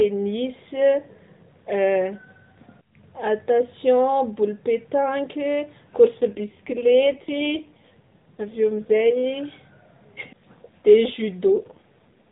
tennis, natation, boule petanky, course bisiklety, avy am'zay de judo.